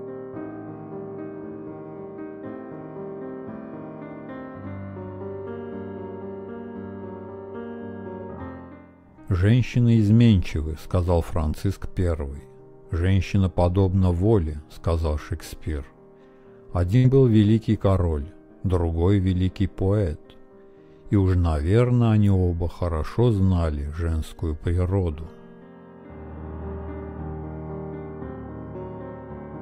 «Женщины изменчивы», — сказал Франциск I. «Женщина подобна воле», — сказал Шекспир. Один был великий король, другой великий поэт. И уж, наверное, они оба хорошо знали женскую природу.